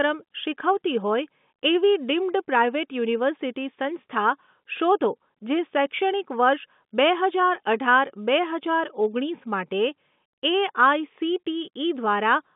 શીખવતી હોય એવી ડીમ્ડ પ્રાઈવેટ યુનિવર્સિટી સંસ્થા શોધો જે શૈક્ષણિક વર્ષ બે હજાર અઢાર બે હજાર ઓગણીસ માટે A I C T E દ્વારા